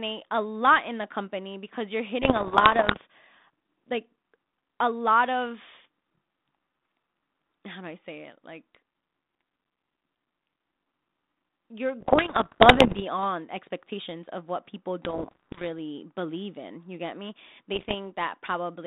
a lot in the company because you're hitting a lot of like a lot of how do I say it? Like you're going above and beyond expectations of what people don't really believe in. You get me? They think that probably